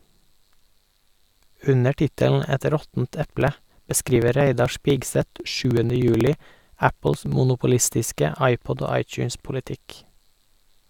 Under tittelen «Et råttent eple» beskriver Reidar Spigseth 7. juli Apples monopolistiske iPod- og iTunes-politikk.